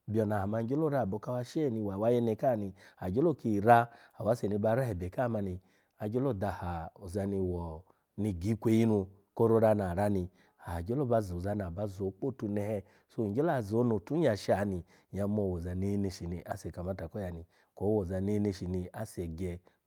byoni aha man gyo ra ebe ka avashe ni wa awayene ka ni, agyelo ki yira, awase ni ba ra ebe ka mani, agyelo daha oza ni wo ni girkweyi nu ko rora na ara ni aha gyelo ba zo ozani, aba zo kpo otunehe ni gyelo ya zeno otun ya sha ni nyya mo woza neneshi ni ase kamata ko ya ni, kwo owoza neneshi ni ase gye